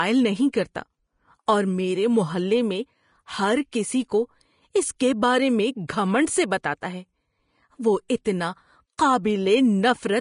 File نہیں کرتا اور میرے محلے میں ہر کسی کو اس کے بارے میں گھمنڈ سے بتاتا ہے۔ وہ اتنا قابل نفرت